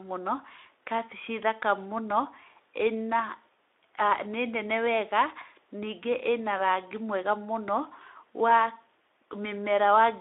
mũno, kabici thaka mũno ĩna nĩ nene wega, ningĩ ĩna rangi mwega muno wa mĩmera wa